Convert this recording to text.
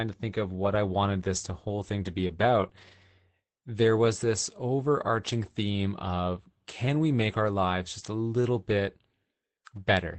to think of what I wanted this whole thing to be about, there was this overarching theme of can we make our lives just a little bit better?